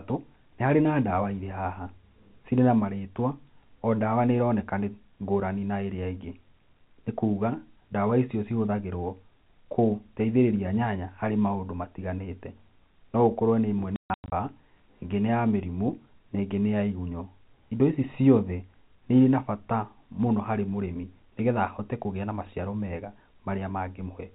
nĩ harĩ na ndawa haha ciri na marĩtwa o dawa nĩĩroneka nĩ ngũrani na ĩrĩa ĩngĩ, nĩ kuuga ndawa icio cihũthagĩrwo gũteithĩrĩria nyanya harĩ maũndũ matiganĩte. No gũkorwo nĩ ĩmwe nĩ ya mbaa, ĩngĩ nĩ ya mĩrimũ na ĩngĩ nĩ ya igunyũ. Ĩndo ici ciothe nĩiri na bata mũno harĩ mũrĩmi nĩgetha ahote kũgĩa ma maciaro mega marĩa mangĩmũhe